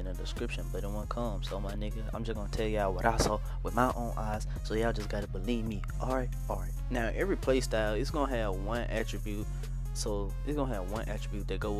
in the description, but it won't come. So my nigga, I'm just gonna tell y'all what I saw with my own eyes. So y'all just gotta believe me. Alright, alright. Now every play style is gonna have one attribute so it's gonna have one attribute that go